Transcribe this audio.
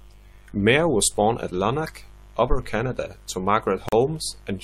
Mair was born at Lanark, Upper Canada, to Margaret Holmes and